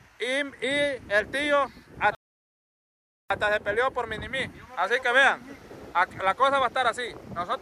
Y, el tío hasta Hasta se peleó por minimi. Así que vean, la cosa va a estar así. Nosotros